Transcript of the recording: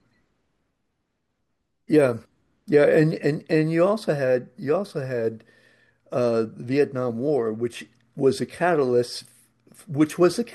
yeah, yeah, and and and you also had you also had uh, Vietnam War, which was a catalyst, which was the